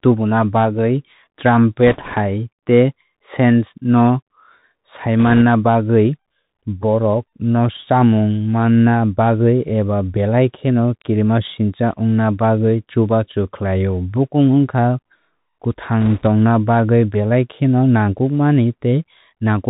tubuna bagwi trumpet hai tei scents no saimanna bagwi bohrok no chamung manna bagwi eba belai kheno kirimasingcha wngna bagwi chubachu khlaio. Bukung wngkha kwthang tongna bagwi belai kheno nangkukmani tei